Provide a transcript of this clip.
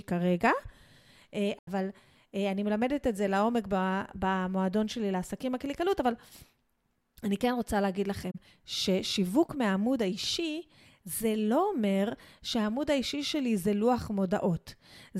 כרגע, אה, אבל אה, אני מלמדת את זה לעומק במועדון שלי לעסקים הקליקלות, אבל אני כן רוצה להגיד לכם ששיווק מהעמוד האישי זה לא אומר שהעמוד האישי שלי זה לוח מודעות.